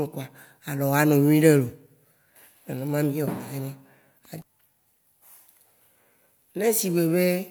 me kpoa, alɔ wo a nɔ nyuiɖe lo. Nenema mi wɔnɛ ema. Ne sigbe be,